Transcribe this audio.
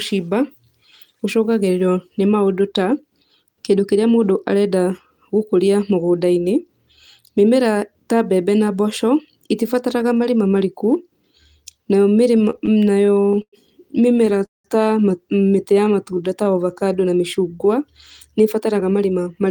gũcimba, ũcũngagĩrĩrio nĩ maũndũ ta kĩndũ kĩrĩa mũndũ arenda gũkũria mũgũnda-inĩ. Mĩmera ta mbembe na mboco itibataraga marima mariku, nayo nayo mĩmera ta mĩtĩ ya matunda ta ovacado na mĩcungwa, nĩĩbataraga marima